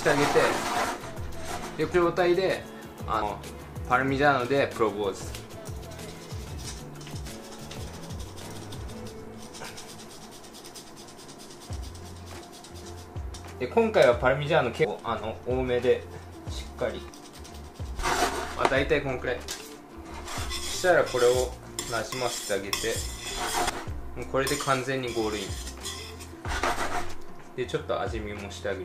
てあげてでこ状態であのー、パルミジャーノでプロポーズで今回はパルミジャーノ結構あの多めでしっかりまあ大体こんくらいそしたらこれをなじませてあげてもうこれで完全にゴールインでちょっと味見もしてあげ